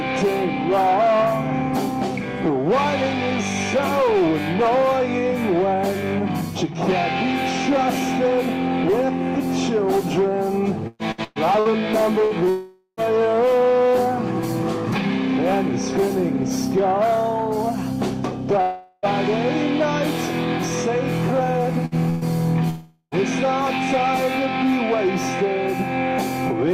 the day long Her whining is so annoying when She can't be trusted with the children I remember the lawyer and the screaming skull. But Friday night is sacred, it's not time to be wasted.